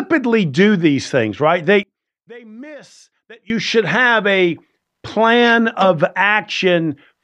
flippantly do these things, right? They they miss that you should have a plan of action